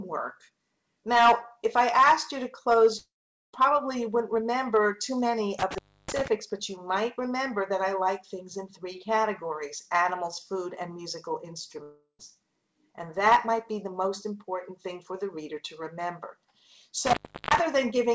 now, if I asked you to close probably you wouldn't remember too many specifics, but you might remember that I like things in three categories, animals, food, and musical instruments. And that might be the most important thing for the reader to remember. So rather than giving